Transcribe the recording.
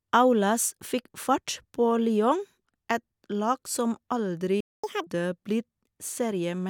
Aulas fikk fart på Lyon, et lag som aldri hadde blitt seriemester.